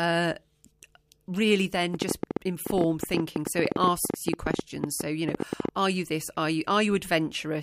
uh, really then just inform thinking so it asks you questions so you know are you this are you are you adventurous